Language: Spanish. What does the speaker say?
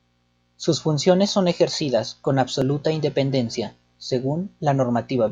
Sus funciones son ejercidas con absoluta independencia según la normativa